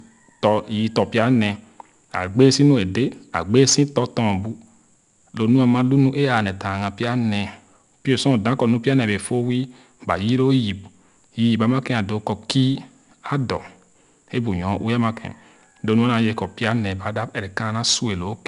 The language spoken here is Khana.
tɔ yü tɔ pya nee a gbee so nu ãã nee tange pya nee pie nee pie sor o da kɔ nu pya nee bɛɛ to wü ba yü lao yip yip yip ama a doo kɔ kü a dɔ e bu nyou ama kén lo nua naa yere kɔ sa tɔn bu nyoue lu nɔa naa yere kɔ pya nee a dap ɛrɛ kaana sue lo